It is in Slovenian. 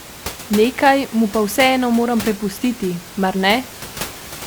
Nekaj mu pa vseeno moram prepustiti, mar ne?